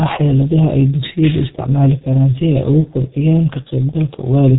ah xeeladaha ay dugsiyadu isticmaali karaan si ay u kobciyaan ka-qaybgalka waalidka.